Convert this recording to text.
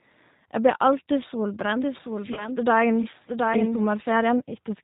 Jeg ble alltid solbrent første dagen i sommerferien etter